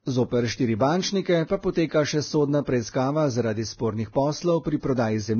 Zoper štiri bančnike pa poteka še sodna preiskava zaradi spornih poslov pri prodaji